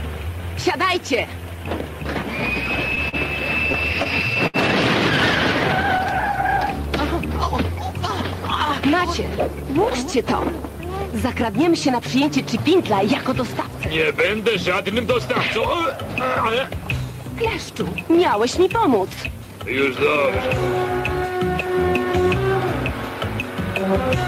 Siadajcie! Bracie, włóżcie to! Zakradniemy się na przyjęcie Chipintla jako dostawcę. Nie będę żadnym dostawcą, Kleszczu, miałeś mi pomóc. Już dobrze.